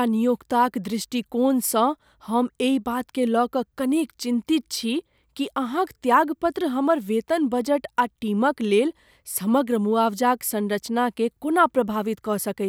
नियोक्ताक दृष्टिकोणसँ हम एहि बातकेँ लय कऽ कनेक चिन्तित छी कि अहाँक त्यागपत्र हमर वेतन बजट आ टीमक लेल समग्र मुआवजाक संरचनाकेँ कोना प्रभावित कऽ सकैत